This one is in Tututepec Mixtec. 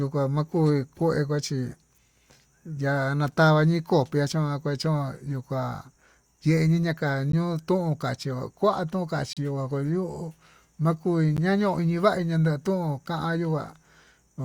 Yuu kua makui kué kachí ya'a natavi nii copia kué kachón, ña'a nuu kuá yeni na kuua chónka nukuatu achiu akulió makui nivaña naku kanyuu nguá,